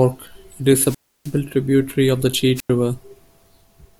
it is tributary of the Cheat River.